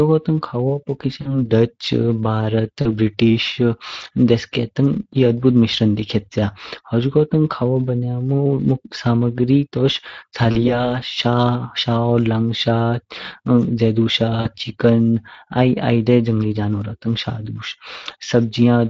होडोगो तङ कवू पू किशङ डच, भारत, ब्रिटिश देसके तङ ई अद्भुत मिसङग दिखेच्य। हुजगो तङ खवू बन्यमो सामग्री तोष चलिया, शा, शाऊ लाङ शा, जेडु शा, चिकेन आइ आइडे जङली जनवारो तङ शा दुश। आइ सब्जिया